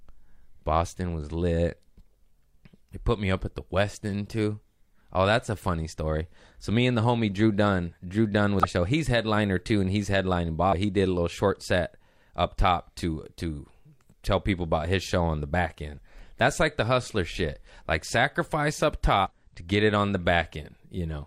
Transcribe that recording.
Boston was lit. They put me up at the Westin too. Oh, that's a funny story. So me and the homie Drew Dunn, Drew Dunn was show. He's headliner too, and he's headlining Boston, but he did a little short set up top to to tell people about his show on the back end. That's like the hustler shit. Like sacrifice up top to get it on the back end, you know.